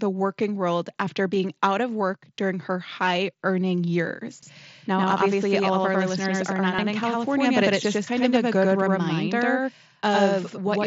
the working world after being out of work during her high earning years. Now, obviously, all of our listeners are not in California, but it's just kind of a good reminder of what